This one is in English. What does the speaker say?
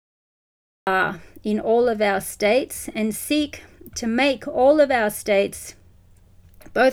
we are in all of our states and seek to make all of our states, both